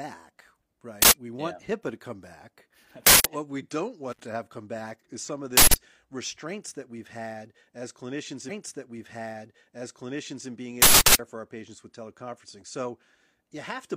back, right? We want yeah. HIPAA to come back. That's right. But what we don't want to have come back is some of this restraints that we've had as clinicians in being able to care for our patients with teleconferencing. So you have to